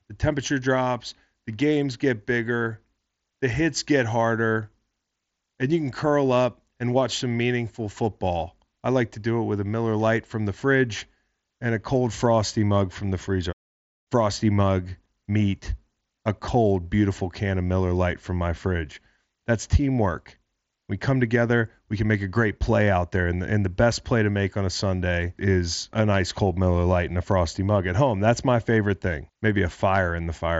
the temperature drops, the games get bigger, the hits get harder, and you can curl up and watch some meaningful football. I like to do it with a Miller Lite from the fridge and a cold frosty mug from the freezer. Frosty mug, meat, a cold, beautiful can of Miller Lite from my fridge. That's teamwork. We come together, we can make a great play out there. And the, and the best play to make on a Sunday is an ice cold Miller Lite and a frosty mug at home. That's my favorite thing. Maybe a fire in the